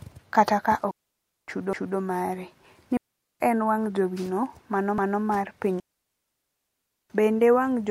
kata ok chudo mari. e wang' jowi no mano mar piny Bende wang